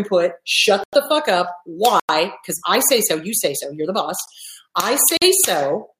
input, shut the fuck up. Why? Because I say so, you say so, you're the boss. I say so,